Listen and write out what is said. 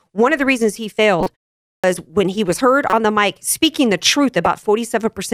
One of the reasons he failed was when he was heard on the mic speaking the truth about 47%